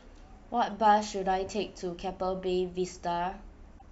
what bus should I take to Keppel Bay Vista